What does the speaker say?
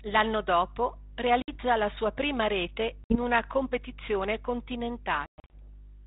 L'anno dopo realizza la sua prima rete una competizione continentale.